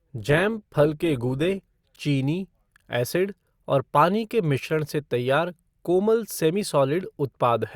jam फल के गूदे, चीनी, एसिड और पानी के मिश्रण से तैयार कोमल सेमी सॉलिड उत्पदा